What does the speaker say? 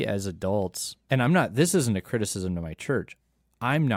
as adults, and I'm not, this isn't a criticism to my church. I'm not